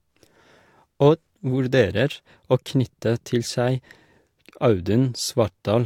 Odd vurderer å knytte til seg Audun Svartdal